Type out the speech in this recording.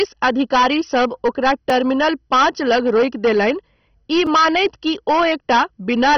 अधिकारीसब ओकरा टर्मिनल पाँच लग रोकि देलनि, ई मानैत कि ओ एकटा बिना